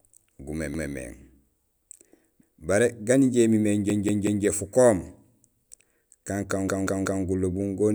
gumémééŋ; baré gang injé imimé injé fukohoom kankaan gulobum